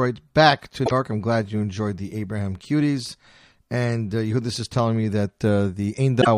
back to York. I'm glad you enjoyed the Abraham Cuties. And uh, this is telling me that uh, the Ein